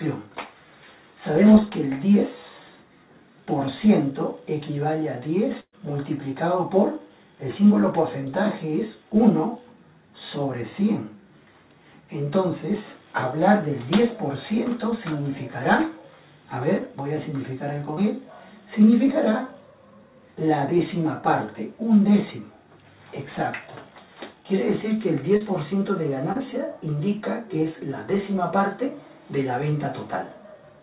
Sabemos que el 10% equivale a 10 multiplicado por, el símbolo porcentaje es 1 sobre 100. Entonces, hablar del 10% significará a ver, voy a significar el él. Significará la décima parte, un décimo, exacto. Quiere decir que el 10% de ganancia indica que es la décima parte de la venta total.